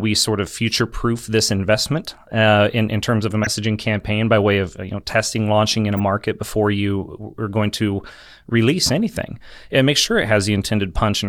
we sort of future proof this investment uh, in, in terms of a messaging campaign by way of you know testing, launching in a market before you are going to release anything and make sure it has the intended punch and